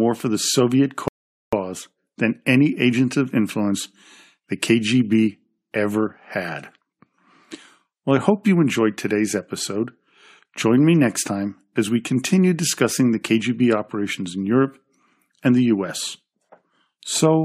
more for the Soviet cause than any agent of influence the KGB ever had. Well, I hope you enjoyed today's episode. Join me next time as we continue discussing the KGB operations in Europe and the US. So,